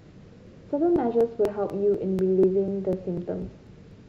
certain measures will help you in relieving the symptoms